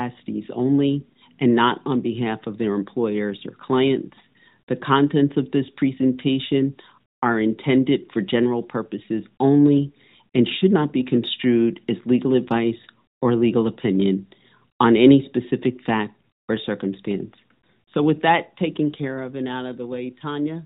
capacities only and not on behalf of their employers or clients. The contents of this presentation are intended for general purposes only and should not be construed as legal advice or legal opinion on any specific fact or circumstance. So, with that taken care of and out of the way, Tonya,